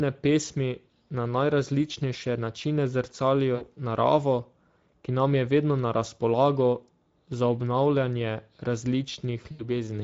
pesmi na najrazličnejše načine zrcalijo naravo, ki nam je vedno na razpolago za obnavljanje različnih ljubezni.